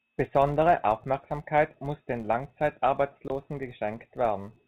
Besondere Aufmerksamkeit muss den Langzeitarbeitslosen geschenkt werden.